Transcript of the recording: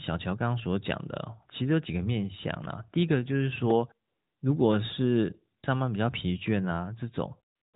小乔刚刚所讲的，其实有几个面向啦。第一个就是说，如果是上班比较疲倦啊这种。